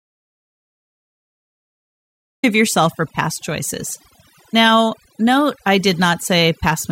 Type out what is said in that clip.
forgive yourself for past choices. Now, note I did not say past